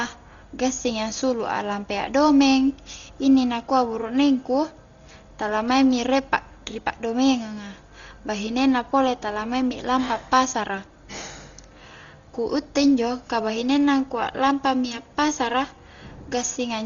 gassing ansulu, aklampai akdomeng inni nakua burukneng ku tala maing mi riek pa' ri pa'domengang a bahinenna pole tala maing mi lampa appasara ku utte injo bahinenna angkua lampa mi appasara gassing a